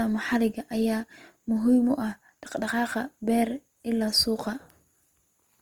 maxalliga ah ayaa muhiim u ah dhaqdhaqaaqa beer-ilaa-suuqa.